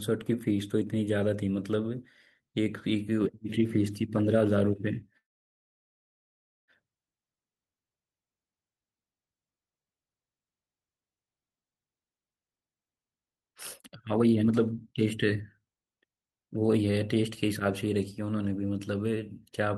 concert की fees तो इतनी ज़्यादा थी मतलब एक एक एंट्री फीस थी पंद्रह हज़ार रुपये हाँ वही है मतलब टेस्ट वही है टेस्ट के हिसाब से ही रखी है उन्होंने भी मतलब क्या